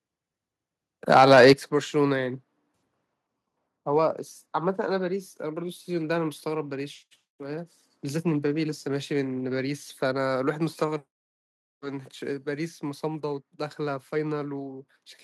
على اكس برشلونة يعني هو الس- عامة انا باريس انا برضو السيزون ده انا مستغرب باريس شوية بالذات ان مبابي لسه ماشي من باريس فانا الواحد مستغرب ان ش- باريس مصمدة وداخلة فاينل وشكلها